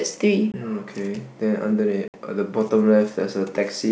um okay then underneath the bottom left has a taxi